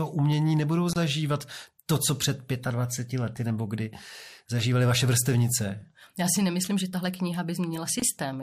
umění nebudou zažívat to, co před 25 lety nebo kdy zažívaly vaše vrstevnice? Já si nemyslím, že tahle kniha by změnila systém.